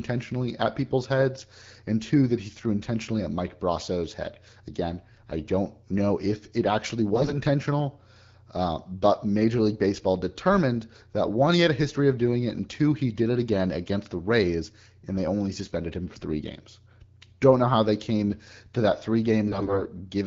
intentionally at people's heads, and two, that he threw intentionally at Mike Brosseau's head. Again, I don't know if it actually was intentional, uh, but Major League Baseball determined that one, he had a history of doing it, and two, he did it again against the Rays, and they only suspended him for three games don't know how they came to that three game number